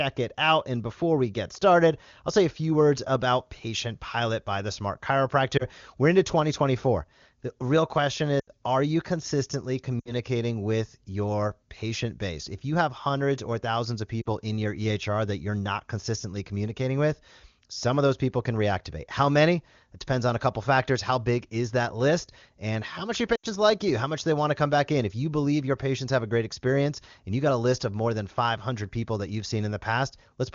check it out. And before we get started, I'll say a few words about Patient Pilot by the Smart Chiropractor. We're into 2024. The real question is Are you consistently communicating with your patient base? If you have hundreds or thousands of people in your EHR that you're not consistently communicating with, some of those people can reactivate. How many? It depends on a couple factors. How big is that list? And how much your patients like you? How much they want to come back in? If you believe your patients have a great experience and you got a list of more than 500 people that you've seen in the past, let's